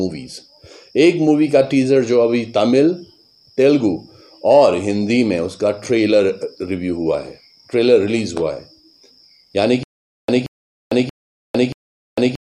movies एक movie का teaser जो अभी तमिल तेलुगू और हिंदी में उसका ट्रेलर रिव्यू हुआ है ट्रेलर रिलीज़ हुआ है यानी कि